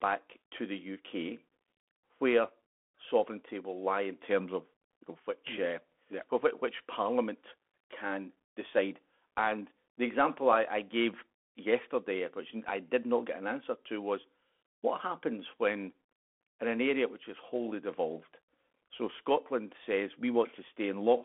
back to the UK, where sovereignty will lie in terms of mm. uh, yeah. which, which Parliament can decide and the example I, I gave yesterday, which I did not get an answer to, was what happens when in an area which is wholly devolved? So Scotland says we want to stay in